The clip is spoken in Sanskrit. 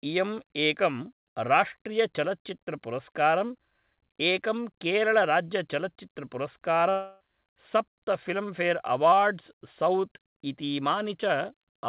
इयम् एकं राष्ट्रियचलच्चित्रपुरस्कारम्, एकं केरलराज्यचलच्चित्रपुरस्काम्, सप्त फ़िल्म् फ़ेर् अवार्ड्स् सौथ् इतीमानि च